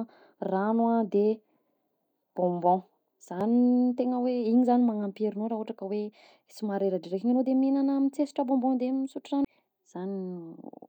a ragno a de bonbon, zany zagny no tegna hoe igny zany magnampy herinao raha ohatra ka somary rera-dreka igny anao de mihignana mitsetsitra bonbon, de misotro ragno zany no hindaoko